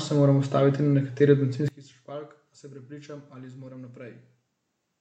se moram ustaviti na kateri od bencinskih črpalk, da se prepričam, ali zmorem naprej.